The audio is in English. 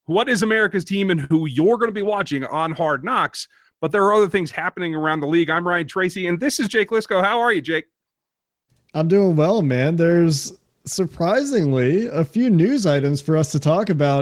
what is America's team and who you're going to be watching on Hard Knocks. But there are other things happening around the league. I'm Ryan Tracy, and this is Jake Lisco. How are you, Jake? I'm doing well, man. There's surprisingly a few news items for us to talk about